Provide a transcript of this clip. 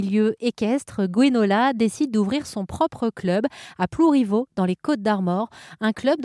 milieu équestre, Gwenola décide d'ouvrir son propre club à Plouriveau, dans les Côtes d'Armor, un club dans